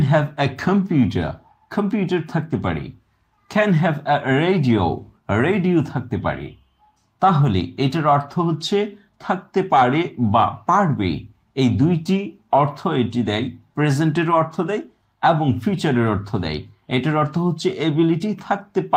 have a computer computer থাকতে পারে can have a radio radio থাকতে পারে তাহলে এটার অর্থ হচ্ছে থাকতে পারে বা পারবে এই দুইটি অর্থ এটি দেয় প্রেজেন্টের অর্থ দেয় এবং ফিউচারের অর্থ দেয় এটার অর্থ হচ্ছে এবিলিটি থাকতে